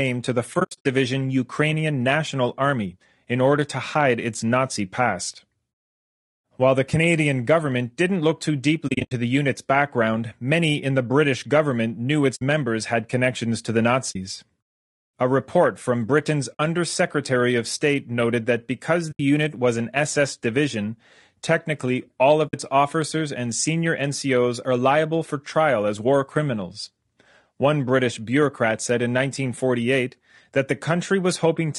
name to the 1st Division Ukrainian National Army in order to hide its Nazi past. While the Canadian government didn't look too deeply into the unit's background, many in the British government knew its members had connections to the Nazis. A report from Britain's Under Secretary of State noted that because unit was an SS division, Technically, all of its officers and senior NCOs are liable for trial as war criminals. One British bureaucrat said in 1948 that the country was hoping to